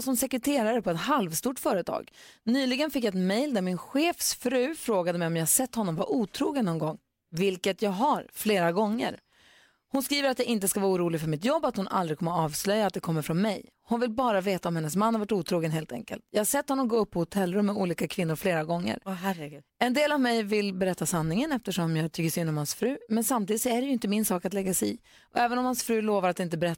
som sekreterare på ett halvstort företag. Nyligen fick jag ett mejl där min chefs fru frågade mig om jag sett honom vara otrogen någon gång, vilket jag har flera gånger. Hon skriver att jag inte ska vara orolig för mitt jobb, att hon aldrig kommer avslöja att det kommer från mig. Hon vill bara veta om hennes man har varit otrogen helt enkelt. Jag har sett honom gå upp på hotellrum med olika kvinnor flera gånger. Åh, En del av mig vill berätta sanningen eftersom jag tycker synd om hans fru, men samtidigt så är det ju inte min sak att lägga sig i. Och även om hans fru lovar att inte